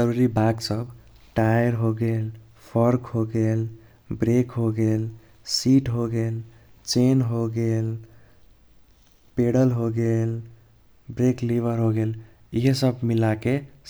जरूरी भाग सब टायर होगेल फोर्क होगेल ब्रेक होगेल सीट होगेल छैन होगेल पेडल होगेल ब्रेक लिभर होगेल इहे सब मिलाके